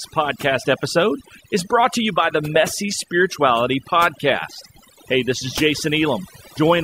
podcast episode is brought to you by the Messy Spirituality Podcast. Hey, this is Jason Elam. Join